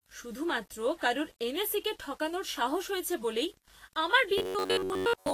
শুধুমাত্র কারুর এনএসই কে ঠকানোর সাহস হয়েছে বলেই, আমার বিনিয়োগের মূল্য কমে